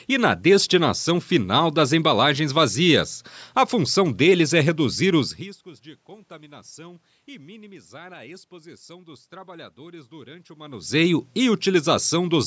e na destinação final das embalagens vazias. A função deles é reduzir os riscos de contaminação e minimizar a exposição dos trabalhadores durante o manuseio e utilização dos